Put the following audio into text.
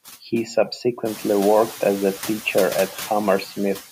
He subsequently worked as a teacher at Hammersmith